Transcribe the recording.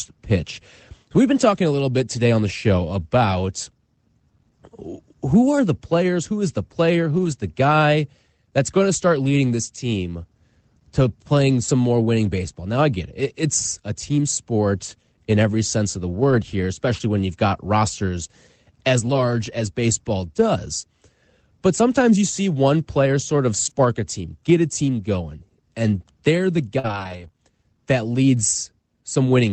pitch. So we've been talking a little bit today on the show about who are the players, who is the player, who is the guy that's going to start leading this team to playing some more winning baseball. Now, I get it. It's a team sport in every sense of the word here, especially when you've got rosters as large as baseball does. But sometimes you see one player sort of spark a team, get a team going, and they're the guy that leads some winning